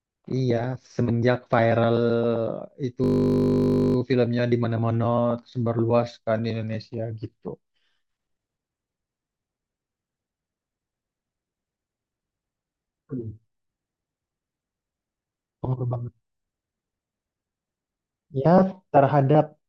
Iya, semenjak viral itu filmnya di mana-mana tersebar luas kan di Indonesia gitu. Hmm, pengaruh banget. Ya, terhadap